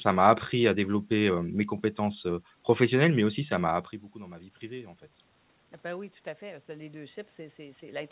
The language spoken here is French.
ça m'a appris à développer mes compétences professionnelles, mais aussi ça m'a appris beaucoup dans ma vie privée, en fait. Ah, ben oui, tout à fait. Les deux chips, c'est l'être